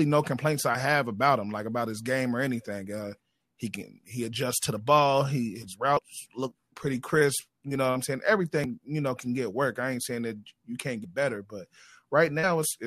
no complaints I have about him, like about his game or anything. Uh he can he adjusts to the ball, he his routes look pretty crisp. You know what I'm saying? Everything, you know, can get work. I ain't saying that you can't get better, but right now it's